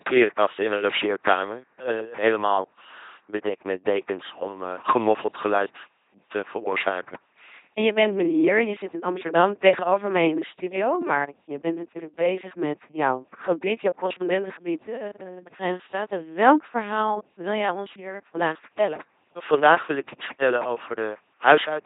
klerenkast in een logeerkamer. helemaal bedekt met dekens om gemoffeld geluid te veroorzaken. En je bent nu hier, je zit in Amsterdam tegenover mij in de studio, maar je bent natuurlijk bezig met jouw gebied, jouw correspondentengebied, eh, eh, de Verenigde Staten. Welk verhaal wil jij ons hier vandaag vertellen? Vandaag wil ik iets vertellen over de